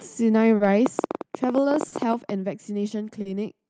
Sinai Rise Travellers' Health and Vaccination Clinic